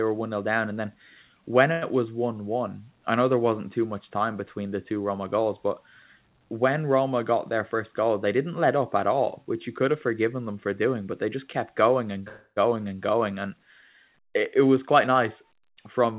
were one 0 down. And then when it was one one, I know there wasn't too much time between the two Roma goals, but when Roma got their first goal, they didn't let up at all, which you could have forgiven them for doing, but they just kept going and going and going, and it, it was quite nice from